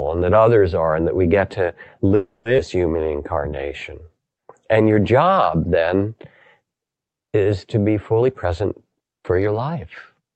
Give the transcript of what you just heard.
and that others are and that we get to live this human incarnation. And your job then is to be fully present for your life